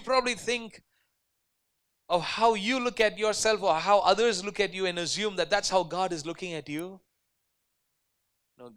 probably think of how you look at yourself or how others look at you and assume that that's how God is looking at you. No,